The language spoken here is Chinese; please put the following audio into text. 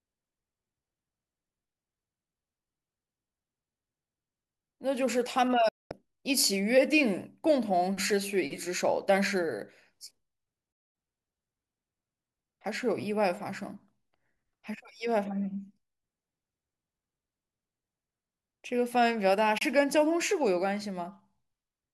那就是他们一起约定共同失去一只手，但是还是有意外发生，还是有意外发生。这个范围比较大，是跟交通事故有关系吗？